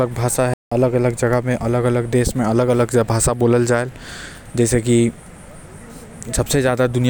आऊ सब भाषा म सबसे पहिले आएल स्पेनिश जो दुनिया